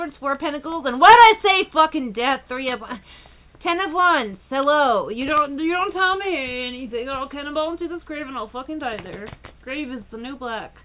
Four of Pentacles, and what I say, fucking death. Three of Wands. Ten of Wands. Hello. You don't you don't tell me anything. I'll cannonball into this grave and I'll fucking die there. Grave is the new black.